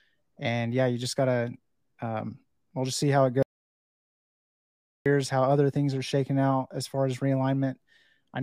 And yeah, you just got to um, we'll just see how it years, how other things are shaken out as far as realignment. I